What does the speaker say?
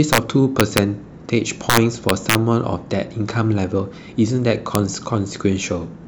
of two percentage points for someone of that income level isn't that consequential